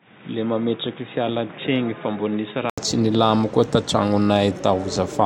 Le mametraky fialatsigny fa mbô nisy raha tsy nilamy tatragnonay tao zafady.